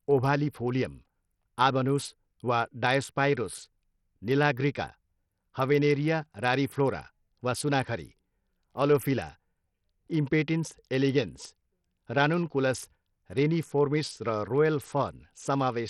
ओभालिफोलियम, आबनुस वा डायोस्पाइरोस निलाग्रिका, हबेनेरिया रारिफ्लोरा वा सुनाखरी, अलोफिला, इम्पेटिन्स एलिगेन्स, रानुन्कुलस रेनिफोर्मिस र रोयल फर्न समावेश